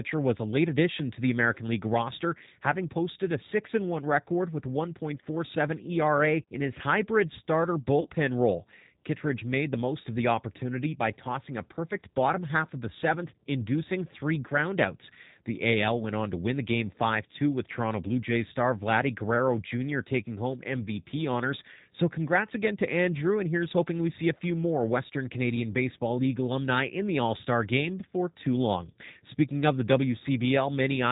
pitcher was a late addition to the American League roster, having posted a 6 1 record with 1.47 ERA in his hybrid starter bullpen role. Kittredge made the most of the opportunity by tossing a perfect bottom half of the seventh, inducing three groundouts. The AL went on to win the game 5 2 with Toronto Blue Jays star Vladdy Guerrero Jr. taking home MVP honors. So, congrats again again to Andrew, and here's hoping we see a few more Western Canadian Baseball League alumni in the All Star game before too long. Speaking of the WCBL, many